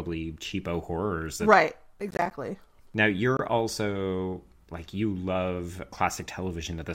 probably cheapo horrors. That... Right, exactly. Now, you're also like you love classic television of the